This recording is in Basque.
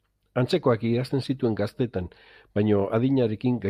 Antzekoak idazten zituen gaztetan baina adinarekin